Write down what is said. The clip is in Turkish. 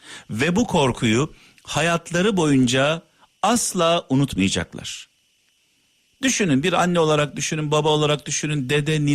ve bu korkuyu hayatları boyunca asla unutmayacaklar. Düşünün bir anne olarak düşünün, baba olarak düşünün, dede,